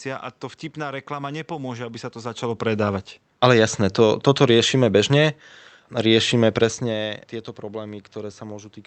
a to vtipná reklama nepomôže, aby sa to začalo predávať. Ale jasné, to, toto riešime bežne riešime presne tieto problémy, ktoré sa môžu